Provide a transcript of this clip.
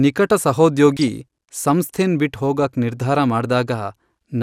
ನಿಕಟ ಸಹೋದ್ಯೋಗಿ ಸಂಸ್ಥೆನ್ ಬಿಟ್ ಹೋಗಾಕ್ ನಿರ್ಧಾರ ಮಾಡ್ದಾಗ